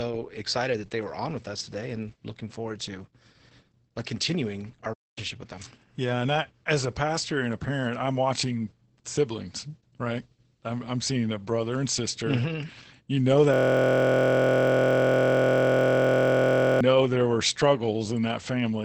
so excited that they were on with us today and looking forward to like continuing our relationship with them yeah and i as a pastor and a parent i'm watching siblings right i'm, I'm seeing a brother and sister mm-hmm. you know that know there were struggles in that family